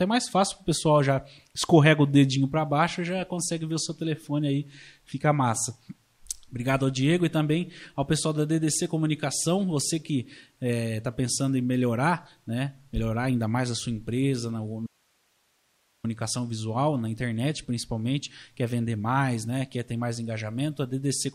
mais fácil pro pessoal já escorrega o dedinho para baixo já consegue ver o seu telefone aí. Fica massa. Obrigado ao Diego e também ao pessoal da DDC Comunicação. Você que está é, tá pensando em melhorar, né? melhorar ainda mais a sua empresa no, comunicação visual, na internet principalmente, quer vender mais, né? quer ter mais engajamento. A DDC